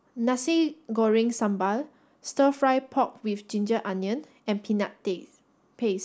Nasi Goreng Sambal stir fry pork with ginger onion and peanut this paste